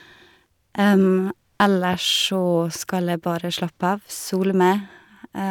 Ellers så skal jeg bare slappe av, sole meg,